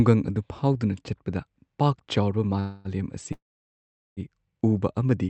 ꯈꯨꯡꯒꯪ ꯑꯗꯨ ꯐꯥꯎꯗꯨꯅ ꯆꯠꯄꯗ, ꯄꯥꯛꯆꯥꯎꯔꯕ ꯃꯥꯂꯦꯝ ꯑꯁꯤ ꯎꯕ ꯑꯃꯗꯤ